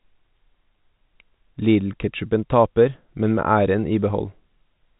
Lidl-ketchupen taper, men med æren i behold.